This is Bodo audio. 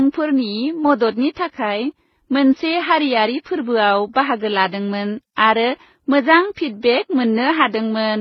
सुबुंफोरनि मददनि थाखाय मोनसे हारियारि फोर्बोआव बाहागो लादोंमोन आरो मोजां फिडबेक मोननो हादोंमोन।